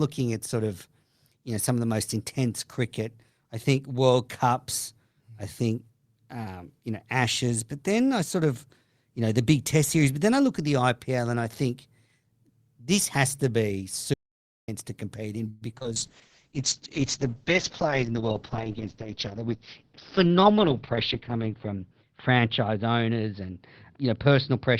looking at sort of, you know, some of the most intense cricket. I think World Cups. I think um, you know Ashes, but then I sort of you know the big Test series. But then I look at the IPL and I think this has to be super intense to compete in because it's it's the best players in the world playing against each other with phenomenal pressure coming from franchise owners and you know personal pressure